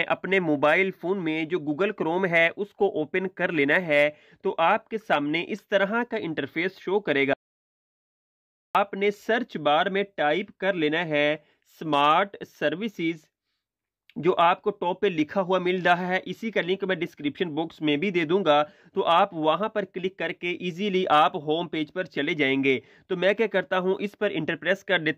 अपने mobile phone में जो गूगल क्रोम है उसको ओपन कर लेना है तो आपके सामने इस तरह का इंटरफेस शो करेगा आपने सर्च बार में टाइप कर लेना है स्मार्ट सर्विसेज जो आपको टॉप पे लिखा हुआ मिल रहा है इसी का लिंक मैं डिस्क्रिप्शन बॉक्स में भी दे दूंगा तो आप वहां पर क्लिक करके इजीली आप होम पेज पर चले जाएंगे तो मैं क्या करता हूं इस पर इंटरप्रेस कर देता